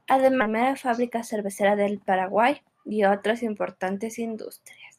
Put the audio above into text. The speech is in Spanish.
Además primera fábrica cervecera del Paraguay y otras importantes industrias.